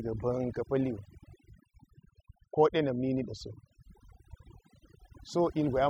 gaba̱n ka pa̱l, wu ko ɗena̱m niɗa̱-so. So ilgwe ɗe